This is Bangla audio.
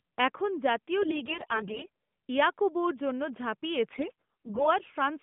এখন জাতীয় লিগের আগে ইয়াকূবুর জন্য ঝাঁপিয়েছে গোয়ার ফ্রানসা